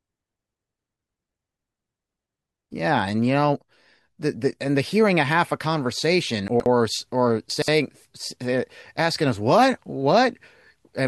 yeah, and you know, the, the and the hearing a half a conversation or s- or saying s- uh, asking us what what and